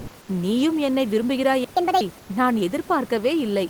நீயும் என்னை விரும்புகிறாய் என்பதை நான் எதிர்பார்க்கவே இல்லை!